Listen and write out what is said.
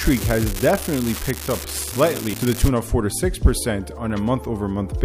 has definitely picked up slightly to the tune of 4 to 6 percent on a month over month